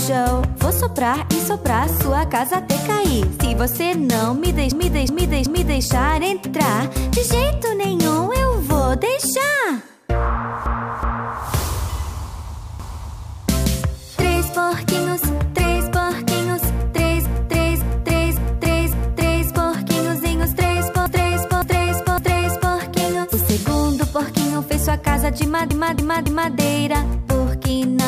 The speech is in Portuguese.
soprar e soprar sua casa até cair. Se você não me deixar entrar, de jeito nenhum eu vou deixar. Três porquinhos, três porquinhos, três porquinhozinhos, três porquinhos. O segundo porquinho fez sua casa de madeira, porque não